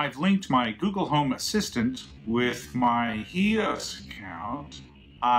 I've linked my Google Home Assistant with my HEOS account.